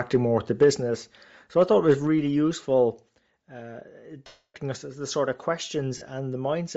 more with the business. So I thought it was really useful uh, directing us as the sort of questions and the mindset